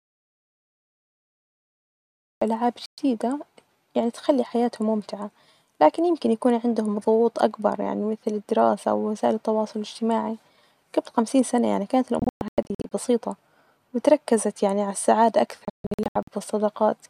وألعاب جديدة يعني تخلي حياتهم ممتعة لكن يمكن يكون عندهم ظغوط أكبر مثل الدراسة ووسائل التواصل الإجتماعي، جبل خمسين سنة يعني كانت الأمور هادية بسيطة وتركزت يعني السعادة أكثر عن اللعب والصداقات